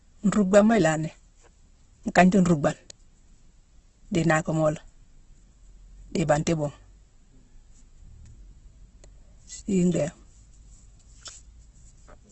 nruckbama ilanni, nkanji nruckbane, di inaakumoloma, di ibanti ibuugh. Isii ndéé: